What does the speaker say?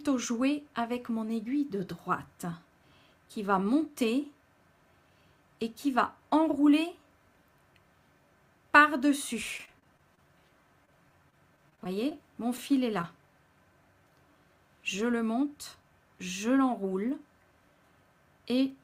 jouer avec mon aiguille de droite qui va monter et qui va enrouler par-dessus. Voyez, mon fil est là. Je le monte, je l'enroule et